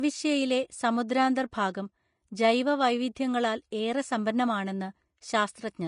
പ്രവിശ്യയിലെ സമുദ്രാന്തർഭാഗം ജൈവവൈവിധ്യങ്ങളാൽ ഏറെ സമ്പന്നമാണെന്ന് ശാസ്ത്രജ്ഞർ